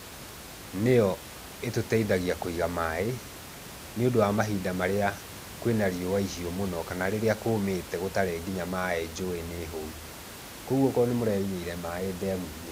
nĩyo ĩtuteithagia kũiga maaĩ nĩundũ wa mahinda marĩa kwĩna riũa icio mũno, kana rĩrĩa kũũmĩte gũtarĩ nginya maaĩ, njũĩ nĩ hũu. Kwoguo okorwo nĩ mũreigĩire maaĩ ndemu-inĩ,